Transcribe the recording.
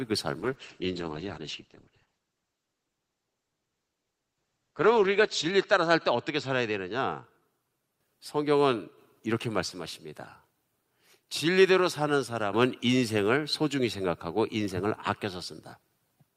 그 삶을 인정하지 않으시기 때문에. 그러면 우리가 진리 따라 살 때 어떻게 살아야 되느냐? 성경은 이렇게 말씀하십니다. 진리대로 사는 사람은 인생을 소중히 생각하고 인생을 아껴서 쓴다.